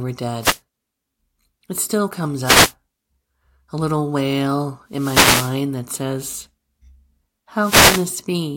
were dead. It still comes up. A little wail in my mind that says, How can this be?